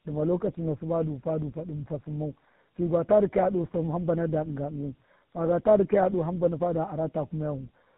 dṫma lokachi ba kwahiyu sṫnaku, faga ta dukaya doo hṫmbana da diṫngai dṫngi faga ta dṫkaya doo himbana ara kumai,